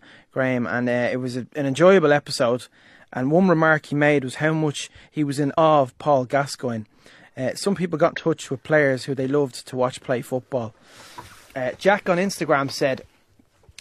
Graham, and uh, it was a, an enjoyable episode. And one remark he made was how much he was in awe of Paul Gascoigne. Uh, some people got in touch with players who they loved to watch play football. Uh, Jack on Instagram said